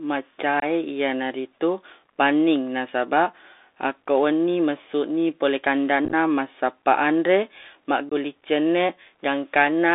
maccai iyanaritu panning nasabaq akko wenni messu ni pole kandanna massappa anre magguliccenne gangkanna